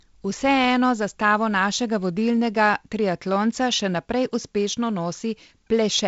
Vseeno zastavo našega vodilnega triatlonca še naprej uspešno nosi Pleše.